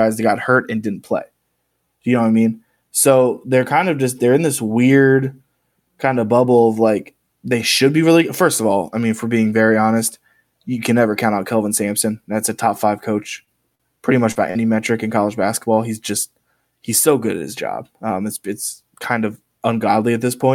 guys that got hurt and didn't play. You know what I mean? So they're kind of just they're in this weird kind of bubble of like they should be really first of all, I mean, for being very honest, you can never count out Kelvin Sampson. That's a top five coach, pretty much by any metric in college basketball. He's just he's so good at his job. Um, it's it's kind of ungodly at this point.